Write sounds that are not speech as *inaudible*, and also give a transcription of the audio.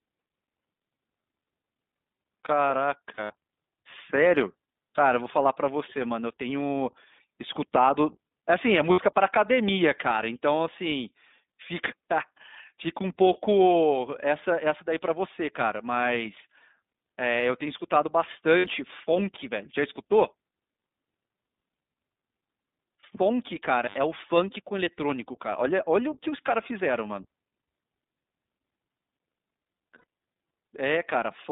Caraca, sério? Cara, eu vou falar pra você, mano. Eu tenho escutado, assim, é música pra academia, cara. Então, assim, fica *laughs* fica um pouco essa essa daí pra você, cara, mas é, eu tenho escutado bastante funk, velho. Já escutou? Funk, cara, é o funk com eletrônico, cara. Olha, olha o que os caras fizeram, mano. É, cara,